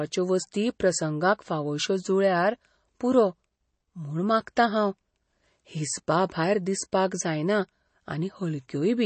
वस्ती प्रसंगाक फावोश्यो जुळ्ळ्यार पुरो म्हूण मागतां हांव. हिसपाभायर दिसपाक जायना आनी हलक्योयबी.